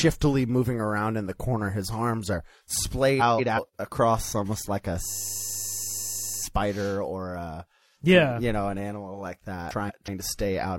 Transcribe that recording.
shiftily moving around in the corner. His arms are splayed out across, almost like a spider or a yeah, you know, an animal like that, trying to stay out